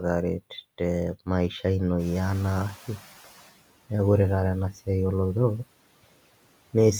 aataret te maisha ino. neeku ore taata ena siai oolotorok, naa